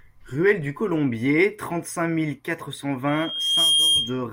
Ruelle du Colombier, trente-cinq mille quatre cent vingt Saint-Georges-de-Reintembault